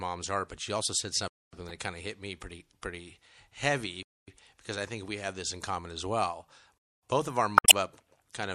mom's art, but she also said something that kind of hit me pretty pretty heavy because I think we have this in common as well. Both of our up kind of